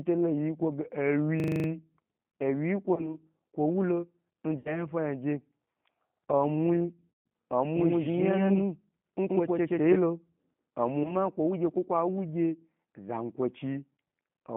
che jen nyi lo ayi kwoge owyi, owyi-i kwo kwo wu lon dwu fanya je. Omwui, omwui zhni nyanu nlawo checheyi lo, omwu ma kwo wulo n gyen kwa wu gye zankwochi,